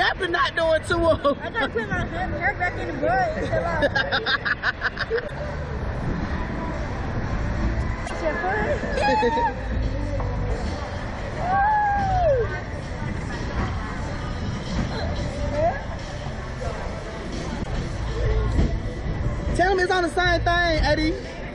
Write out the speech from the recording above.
definitely not doing to I gotta put my hair back in the mud was your Tell him it's on the same thing, Eddie.